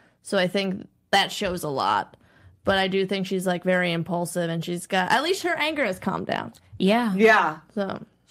so I think that shows a lot. But I do think she's like very impulsive, and she's got at least her anger has calmed down. Yeah, yeah. So